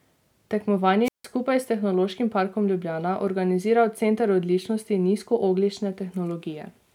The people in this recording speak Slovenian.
Tekmovanje skupaj s Tehnološkim parkom Ljubljana organiziral Center odličnosti nizkoogljične tehnologije.